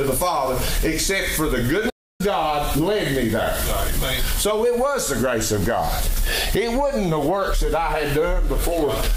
the Father except for the goodness God led me there. Amen. So it was the grace of God. It wasn't the works that I had done before